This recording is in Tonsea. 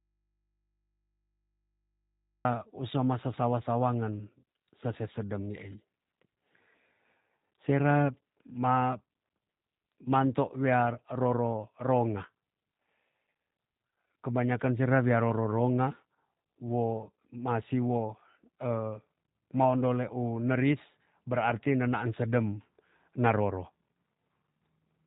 kura usa ma sesawa sawangen sase sedem yaai sera ma manto wear roro ronga kebanyakan sera wia roror ronga wo ma siwo ma ondo leu neris berarti nenaan sedem na roro.